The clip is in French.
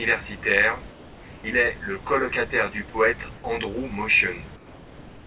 universitaires, il est le colocataire du poète Andrew Motion.